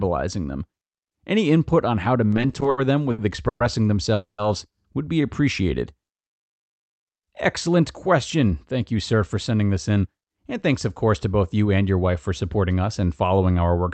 verbalizing them. Any input on how to mentor them with expressing themselves would be appreciated. Excellent question. Thank you, sir, for sending this in. And thanks, of course, to both you and your wife for supporting us and following our work